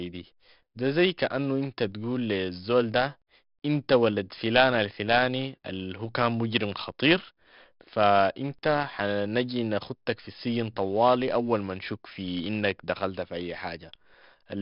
دي، ده زي كأنه إنت تقول لي الزول ده إنت ولد فلان الفلاني الهو كان مجرم خطير فإنت حنجي نختك في السجن طوالي أول ما نشوق في إنك دخلت في أي حاجة.